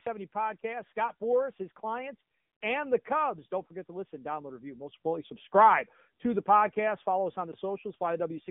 podcast. Scott Boras, his clients, and the Cubs. Don't forget to listen, download, review, most importantly, subscribe to the podcast. Follow us on the socials, Fly the